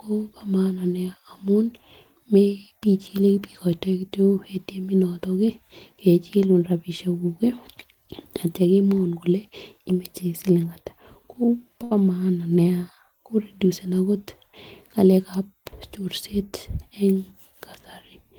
Kobo maana nia amun mepechile ikoitoi kityok ATM inoton nii kechilun rabishek kuk kii ak ityo kemwoun kole imoche siling hatak ko bo maana nia koreduseni okot ngalekab chorset en kasari